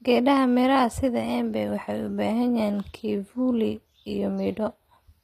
Geedaha miraha sida embe waxay bixiyaan kivuli iyo midho.